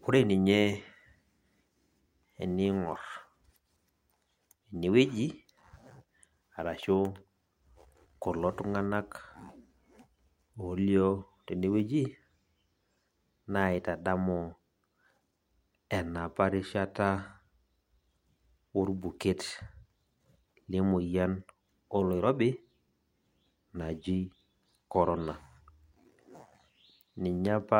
Ore ninye ening'or enewueji, arashu kulo tung'anak olio tenewueji, naitadamu enapa rishata orbuket lemoyian oloirobi naji corona. Ninye apa